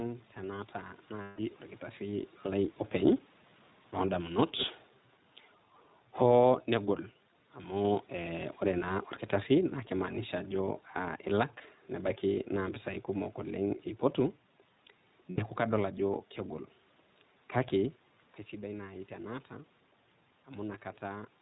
tenaata naaji olkitaari lai openy loo ndamunot hoo negol amu koree naa olkitari eimaanisha ajo ilak nebaiki naa mpisai kumok oleng' eipotu neaku kadol ajo egol . Kake kaisidai naaji teneata amu inakata